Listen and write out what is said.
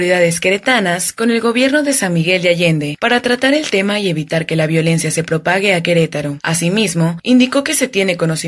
autoridades queretanas con el gobierno de San Miguel de Allende para tratar el tema y evitar que la violencia se propague a Querétaro. Asimismo, indicó que se tiene conocimiento